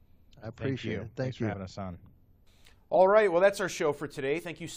I appreciate Thank you. it. Thank Thanks you. for having us on. All right, well, that's our show for today. Thank you